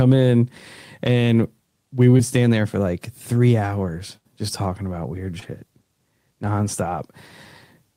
come in, and we would stand there for like three hours just talking about weird shit nonstop.